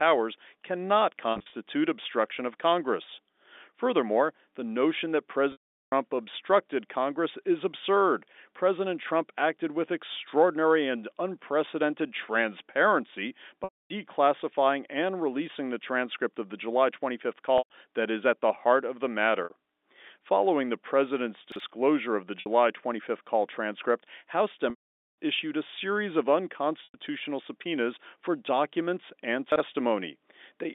powers cannot constitute obstruction of Congress. Furthermore, the notion that President Trump obstructed Congress is absurd. President Trump acted with extraordinary and unprecedented transparency by declassifying and releasing the transcript of the July 25th call that is at the heart of the matter. Following the president's disclosure of the July 25th call transcript, House issued a series of unconstitutional subpoenas for documents and testimony. They